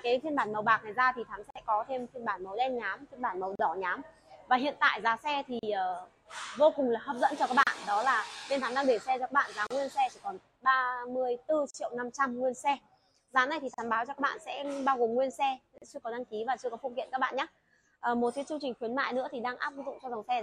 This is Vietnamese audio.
cái phiên bản màu bạc này ra thì thắng sẽ có thêm phiên bản màu đen nhám phiên bản màu đỏ nhám và hiện tại giá xe thì uh, vô cùng là hấp dẫn cho các bạn đó là bên thắng đang để xe cho các bạn giá nguyên xe chỉ còn 34 triệu 500 nguyên xe giá này thì thắng báo cho các bạn sẽ bao gồm nguyên xe chưa có đăng ký và chưa có phụ kiện các bạn nhé À, một cái chương trình khuyến mại nữa thì đang áp dụng cho dòng xe